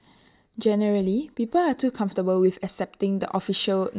generally people are too comfortable with accepting the official